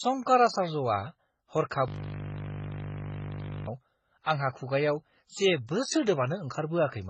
शंकराचार्यआ हरखाबै आंहा खुगायाव जेबो सोदोबानो ओंखारबोआखैमोन!